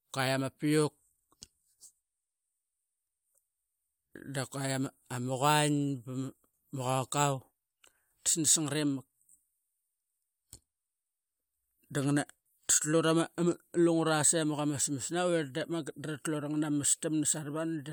kua ama piuk, da kua ama quain ba ma qokau, eta snas ngat. Dangana rutlu rama lungura semuk ama smas navirl dep magat dra tlu ranganama mastamna saravanu